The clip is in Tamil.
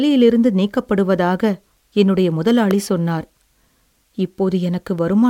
வேலையிலிருந்து நீக்கப்படுவதாக என்னுடைய முதலாளி சொன்னார், இப்போது எனக்கு வருமானம்